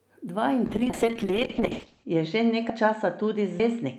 Dvaintridesetletnik je že nekaj časa tudi zvezdnik.